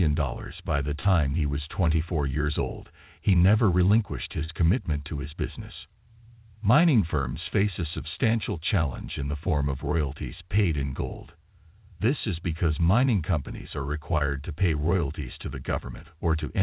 by the time he was 24 years old, he never relinquished his commitment to his business. Mining firms face a substantial challenge in the form of royalties paid in gold. This is because mining companies are required to pay royalties to the government or to